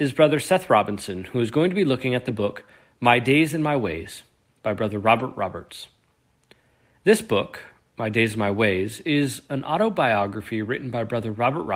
is Brother Seth Robinson, who is going to be looking at the book My Days and My Ways by Brother Robert Roberts. This book, My Days and My Ways, is an autobiography written by Brother Robert